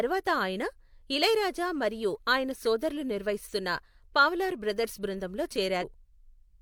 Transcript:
తర్వాత ఆయన, ఇళయరాజా మరియు ఆయన సోదరులు నిర్వహిస్తున్న పావలార్ బ్రదర్స్ బృందంలో చేరారు.